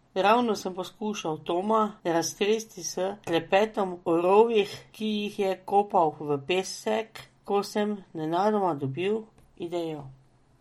Ravno sem poskušal Toma raztresti s klepetom o rovih, ki jih je kopal v pesek, ko sem nenadoma dobil idejo.